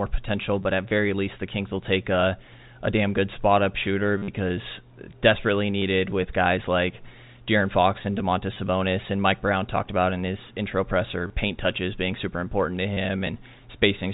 more potential. But at very least, the Kings will take a, a damn good spot up shooter because desperately needed with guys like De'Aaron Fox and Domantas Sabonis. And Mike Brown talked about in his intro presser paint touches being super important to him, and spacing is